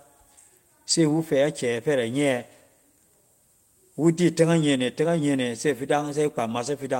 se iwu fɛ akyɛ fɛ da nye yɛ? Lwu di a teng n nye ne, ateng a nye ne se afidang se akpa mas afidang,